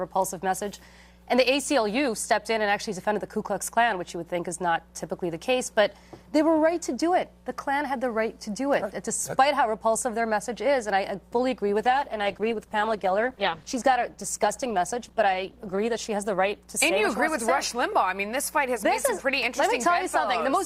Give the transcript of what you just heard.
repulsive message. And the ACLU stepped in and actually defended the Ku Klux Klan, which you would think is not typically the case, but they were right to do it. The Klan had the right to do it, right. despite how repulsive their message is. And I, fully agree with that. And I agree with Pamela Geller. Yeah. She's got a disgusting message, but I agree that she has the right to say And you agree with Rush Limbaugh. I mean, this fight has this made is, some pretty interesting Let me tell you something. The most